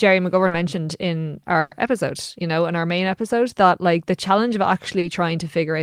Gerry McGovern mentioned in our episode, you know, in our main episode, that like the challenge of actually trying to figure